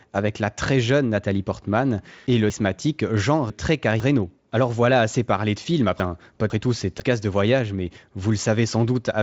avec la très jeune Nathalie Portman et le très charismatique Jean Reno. Alors voilà, assez parlé de films, après tout c'est un podcast de voyage, mais vous le savez sans doute